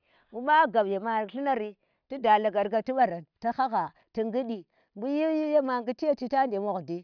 bu magab yeka llinari tida lagargati bareh ti han g ti ghidi, bu yi yema ghiti ye huta inje muledi